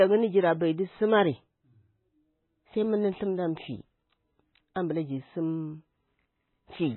yinni mu jira betu sumari sai mu mda thamta thi ambla jir betu,